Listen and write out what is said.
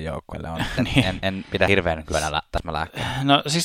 joukkueelle on. En, niin. en, en, pidä hirveän hyvänä täsmälääkkeenä. No siis